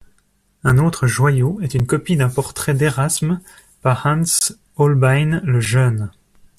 Un autre joyau est une copie d'un portrait d'Érasme par Hans Holbein le Jeune.